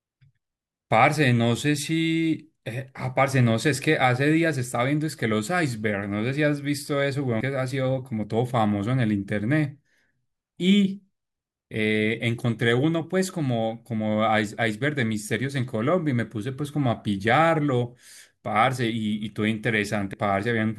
Parce, no sé si. Eh, ah, parce, no sé, es que hace días estaba viendo es que los icebergs, no sé si has visto eso, weón, que ha sido como todo famoso en el internet. Y eh, encontré uno, pues, como, como ice- iceberg de misterios en Colombia y me puse, pues, como a pillarlo, parce, y, y todo interesante, parce. Habían